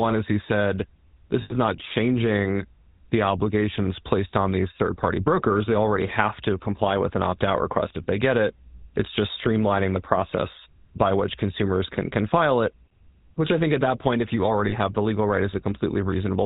One is he said, this changing the obligations placed on these third party brokers. They already have to comply with an opt out request if they get it. It's just streamlining the process by which consumers can, can file it. Which I think at that point, if you already have the legal right, is a completely reasonable